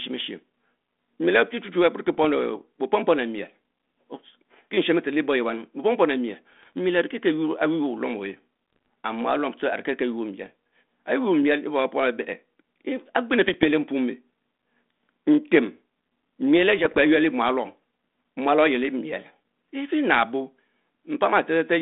shemeshion, spom pom lemid. lee bork yawa, Kie ohenbitshem Lemies, miel anke mpom Ke auh y noyo pom Boven welom oven and mualom arée ke eyno yno mad miel, egmorem bom bepual eberh agbenu ah filpigh le mpuo omen, intem miel ashe yeli malom, mualom athe weli miel efinabo mpam sure the the